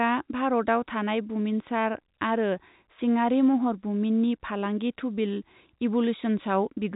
भारताव थानाय बुमिनसार आरो सिङारि महर बुमिननि फालांगि थुबिल, इभ'ल्यूशन्सआव